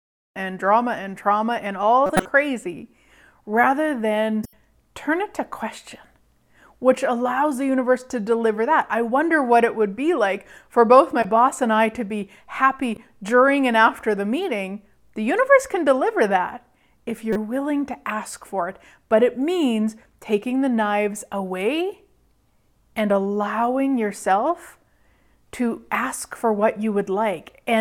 and drama and trauma and all the crazy rather than turn it to questions which allows the universe to deliver that. I wonder what it would be like for both my boss and I to be happy during and after the meeting. The universe can deliver that if you're willing to ask for it, but it means taking the knives away and allowing yourself to ask for what you would like. And